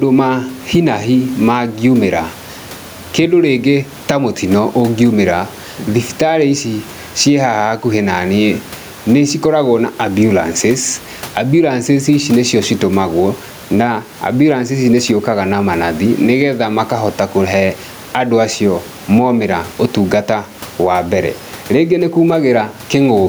ma hinahi mangĩumĩra kĩndũ rĩngĩ ta mũtino ũngĩumĩra thibitarĩ ici ciĩ haha hakuhĩ naniĩ nĩ cikoragwo na Ambulances. Ambulances, ici nĩcio citũmagwo na Ambulances ici nĩciũkaga na manathi nĩgetha makohota kũhe andũ acio maumĩra ũtungata wa mbere. Rĩngĩ nĩ kumagĩra kĩng'ũki